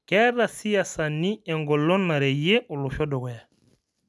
Ketaa lsiasani engolon narewue olosho dukuya